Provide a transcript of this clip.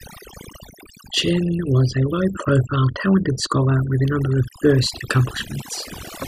Chen was a low profile talented scholar with a number of "first" accomplishments.